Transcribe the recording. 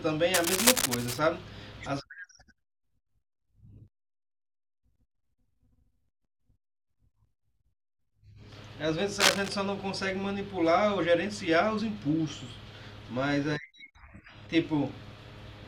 também é a mesma coisa, sabe? Às, às vezes a gente só não consegue manipular ou gerenciar os impulsos, mas Tipo,